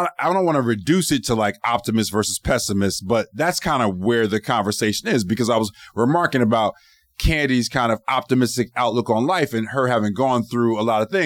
I don't want to reduce it to like optimist versus pessimist, but that's kind of where the conversation is because I was remarking about Candy's kind of optimistic outlook on life and her having gone through a lot of